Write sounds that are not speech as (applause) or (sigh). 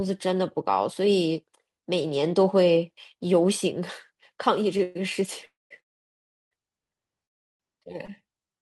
资真的不高，所以每年都会游行 (laughs) 抗议这个事情。对，